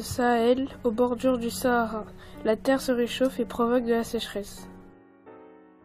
Sahel, aux bordures du Sahara. La terre se réchauffe et provoque de la sécheresse.